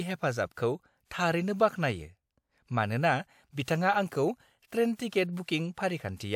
हेफाजाबखौ थारैनो बाख्नायो, मानोना बिथाङा आंखौ ट्रेन टिकेट बुकिं फारिखान्थियाव